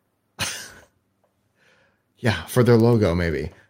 yeah, for their logo maybe.